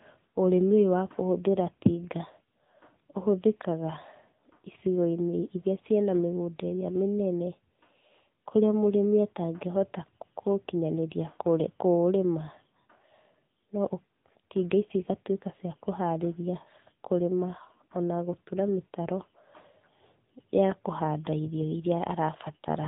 Ũrĩmi ũyũ wa kũhũthĩra tinga ũhũthĩkaga icigo-inĩ iria ciĩna mĩgũnda ĩrĩa mĩnene kũrĩa mũrĩmi atangĩhota gũkinyaniria kũũrĩma.No tinga ici igatuĩka cia kũharĩria kũrĩma o na gũtũra mĩtaro ya kũhanda irio iria arabatara.